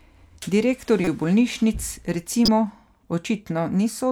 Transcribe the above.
Direktorji bolnišnic, recimo, očitno niso